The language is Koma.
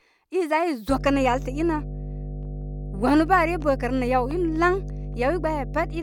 iza i zakənə yaltə inə, wanu bə aa rey bə kə rə nə yaw inu lan yaw igbay ai pat i